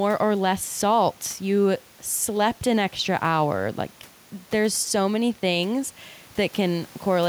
more or less salt. You slept an extra hour. Like, there's so many things that can correlate